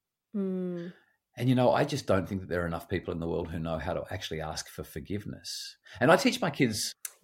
Mm. And you know, I just don't think that there are enough people in the world who know how to actually ask for forgiveness. And I teach my kids